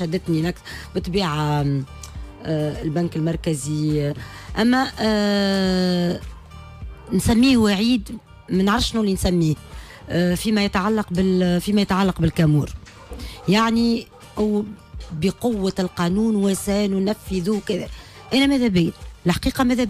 شدتني بالطبيعه آه، البنك المركزي اما آه، نسميه وعيد ما نعرفش شنو اللي نسميه آه، فيما يتعلق بال فيما يتعلق بالكامور يعني أو بقوة القانون وسننفذ كذا أنا ماذا بيا الحقيقة ماذا